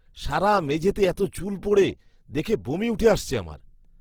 সারা মেঝেতে এতো চুল পড়ে। দেখে বমি উঠে আসছে আমার।